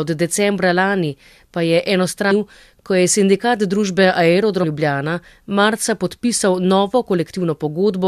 od decembra lani pa je enostransko ko je Sindikat družbe Aerodrom Ljubljana marca podpisal novo kolektivno pogodbo,